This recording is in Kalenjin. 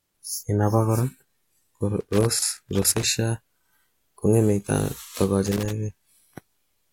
en abakora, ko rosacea kongemei togoch inegen